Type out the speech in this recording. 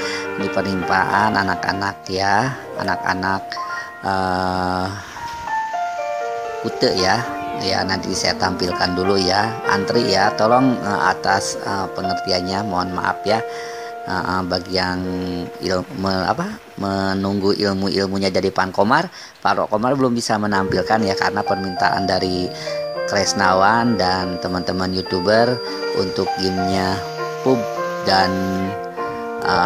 ini perimpaan anak-anak ya anak-anak uh, eh, kute ya ya nanti saya tampilkan dulu ya antri ya tolong uh, atas uh, pengertiannya mohon maaf ya uh, uh, bagi yang ilmu apa menunggu ilmu-ilmunya dari Pan Komar Pak Komar belum bisa menampilkan ya karena permintaan dari Kresnawan dan teman-teman youtuber untuk gamenya pub dan uh,